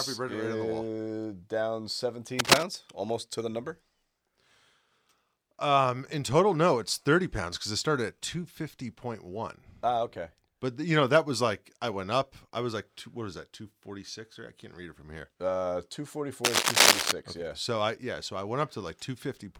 right, right on the wall. Uh, down 17 pounds, almost to the number. Um, in total, no, it's 30 pounds because it started at 250.1. Ah, okay. But you know that was like I went up. I was like, two, what is that? Two forty six? Or I can't read it from here. Uh, two forty four to two forty six. Okay. Yeah. So I yeah. So I went up to like two fifty